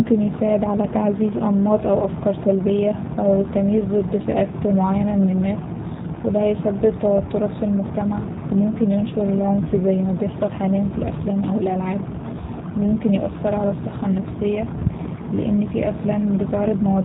ممكن يساعد على تعزيز أنماط أو أفكار سلبية أو التمييز ضد فئات معينة من الناس وده هيسبب توترات في المجتمع فا ممكن ينشر العنف زي ما بيحصل حاليا في الأفلام أو الألعاب ممكن يأثر على الصحة النفسية لأن فيه أفلام بتعرض مواضيع